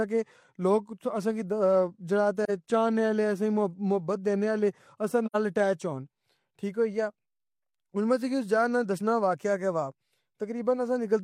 تھا کہ لوک اتھ اساں کی جڑا کے چاہنے آلے اسیں محبت دینے آلے اساں نال اٹیچ ہو ن ٹھیک ہوئی یا ہُن میں تو کی اس جانا واقعہ کے وا تقریبا اساں نکلتے